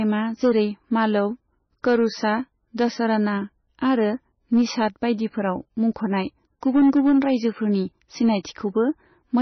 जेरै मालव, करूषा, दसरना आरो निषाद बाइदिफोराव मुंखनाय गुबुन गुबुन रायजोफोरनि सिनायथिखौबो